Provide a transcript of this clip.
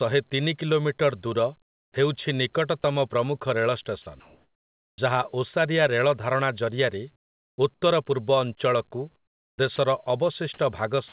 ଶହେତିନି kilometre ଦୂର, ହେଉଛି ନିକଟତମ ପ୍ରମୁଖ ରେଳ ଷ୍ଟେସନ, ଯାହା ଓସାରିଆ ରେଳ ଧାରଣା ଜରିଆରେ ଉତ୍ତରପୂର୍ବ ଅଞ୍ଚଳକୁ ଦେଶର ଅବଶିଷ୍ଟ ଭାଗ